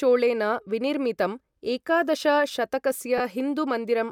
विनिर्मितं एकादश शतकस्य हिन्दु मन्दिरम्